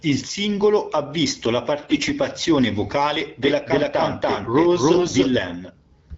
Il singolo ha visto la partecipazione vocale della cantante Rose Villain.